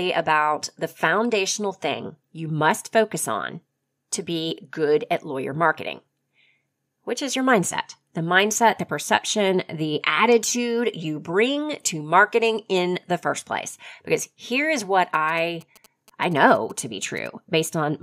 about the foundational thing you must focus on to be good at lawyer marketing, which is your mindset. The mindset, the perception, the attitude you bring to marketing in the first place. Because here is what I I know to be true based on